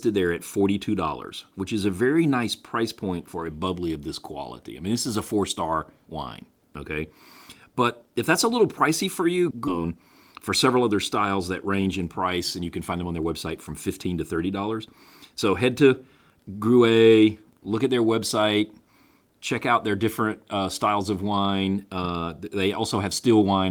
there at $42, which is a very nice price point for a bubbly of this quality. I mean, this is a four star wine, okay? But if that's a little pricey for you, Gruet known for several other styles that range in price, and you can find them on their website from $15 to $30. So head to Gruet, look at their website, check out their different uh, styles of wine. Uh, they also have still wine